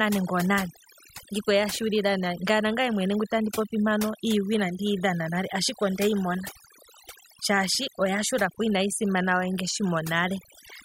nande onale, ngiika oya shuulila nande omo, nangaye ngu te popi mpano iiyugo inandi yi dhana nale ashike ondeyi mona, shaashi oya shulako inayi simana we ngaashi monale,